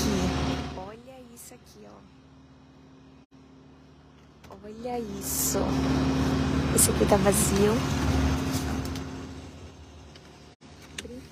aqui. Olha isso aqui, ó. Olha isso. Esse aqui tá vazio.